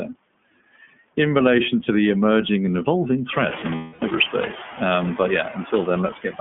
to in relation to the emerging and evolving threat in cyberspace. Um, but yeah, until then, let's get